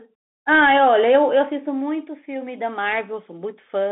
ah, olha, eu, eu assisto muito filme da Marvel, sou muito fã.